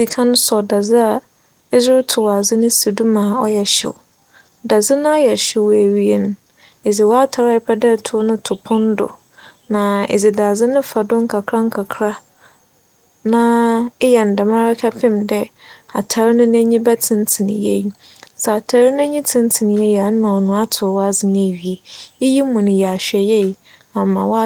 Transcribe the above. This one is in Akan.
kansͻ dadze a edze rotow adze no si do ma ͻyɛ hyew. Dadze no ayɛ hyew ewie no edze w'atar a epɛ dɛ etow no to pon do na edze dadze no fa do nkakrankakra nA eyɛ no dɛmara kɛpem dɛ atar no n'enyi bɛtsentsen yie. Sɛ atar no n'enyi tsentsen yie a nna ͻno atow w'adze no ewie. Iyi mu no yɛ ahwɛyie ama